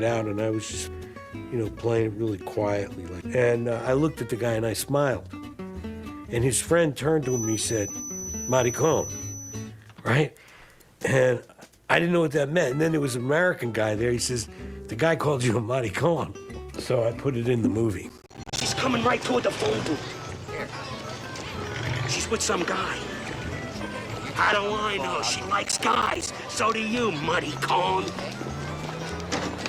out, and I was just you know, playing it really quietly. Like, and uh, I looked at the guy and I smiled. And his friend turned to him and he said, "Maricon," right? And I didn't know what that meant. And then there was an American guy there. He says, "The guy called you a maricon." So I put it in the movie. She's coming right toward the phone booth. She's with some guy. How do I know? She likes guys. So do you, muddy con